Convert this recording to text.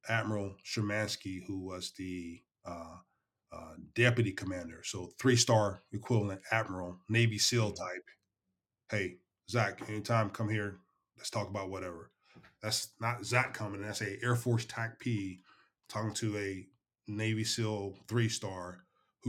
Admiral Szymanski, who was the uh, uh, deputy commander. So three star equivalent admiral, Navy SEAL mm-hmm. type. Hey, Zach, anytime, come here. Let's talk about whatever. That's not Zach coming. That's a Air Force TACP talking to a Navy SEAL three star who